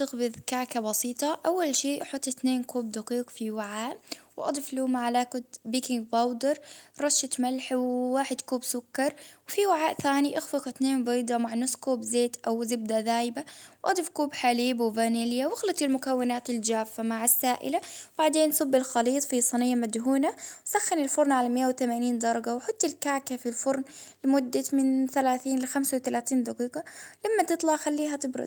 تخبز كعكة بسيطة، أول شيء حطي إثنين كوب دقيق في وعاء، وأضيف له معلقة بيكنج بودر، رشة ملح، وواحد كوب سكر، وفي وعاء ثاني إخلط إثنين بيضة مع نصف كوب زيت أو زبدة ذايبة، وأضيف كوب حليب وفانيليا، وإخلطي المكونات الجافة مع السائلة، وبعدين نصب الخليط في صينية مدهونة، نسخن الفرن على مئة وثمانين درجة ،وحطي الكعكة في الفرن لمدة من ثلاثين لخمسة وتلاتين دقيقة، لما تطلع خليها تبرد.